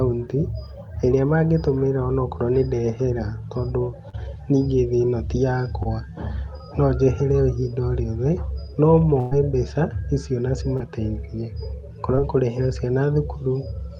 akaunti ĩrĩa mangĩtũmĩra ona okorwo nĩ ndehera, tondũ ningĩ thĩ ĩno ti yakwa, no njehere ihinda o rĩothe, no moe mbeca icio na cĩmateithie, okorwo kũrĩhĩra ciana thukuru,